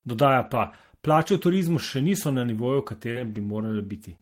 Dodaja pa: "Plače v turizmu še niso na nivoju v katerem bi morale biti.